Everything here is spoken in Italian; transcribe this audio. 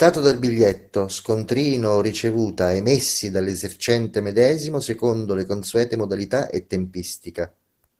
dal biglietto, scontrino o ricevuta messi dall'esercente medesimo secondo le consuete modalità e tempistica.